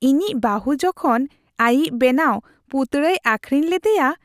ᱤᱧᱤᱡ ᱵᱟᱹᱦᱩ ᱡᱚᱠᱷᱚᱱ ᱟᱹᱭᱤᱡ ᱵᱮᱱᱟᱣ ᱯᱩᱛᱲᱟᱹᱭ ᱟᱹᱠᱷᱨᱤᱧ ᱞᱮᱫᱮᱭᱟ